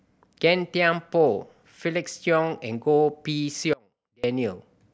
Gan Thiam Poh Felix Cheong and Goh Pei Siong Daniel